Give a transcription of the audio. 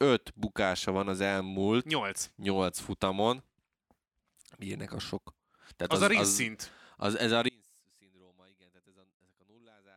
öt bukása van az elmúlt. Nyolc. Nyolc futamon bírnek a sok. Tehát az, az a rinsz szint. Az, ez a nullázások.